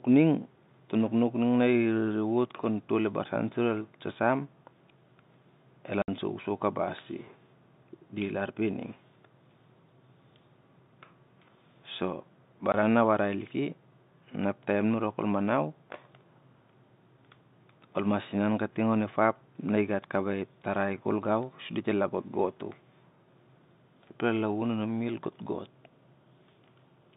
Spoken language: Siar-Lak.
nung, ep wukwuk naug na i rere wut kon fol ep barsan sur el sasam, el ansou sou kabas i pe, lao pe ning, so baran na warai liki, na ep tagau na u rak ol manau ol nias insn kating on ep ap na i gat ep tarai kol gau, sur dit el a gotgot u. Ep lalaun anaiau el gotgot,